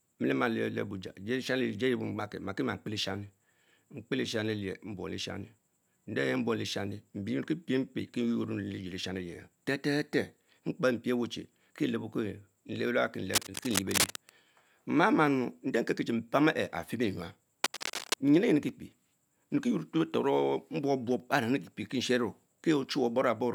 emice maa nu le Abuja, mmakie kpe leshani mapers leshani clich, mbwong lephani ndeh buong lestiain mber, mekic pie mpie kie nywer enas le leshanin eyeh theh theh theh mkpeh mpic wuchie kie leba kie lebelle, mamany Oboral chh nde kekel cire mpami afimie Enyam, nyin ehh yie mèki pie nricki yuor enu torch Aked mbuob buob aretor kil olunare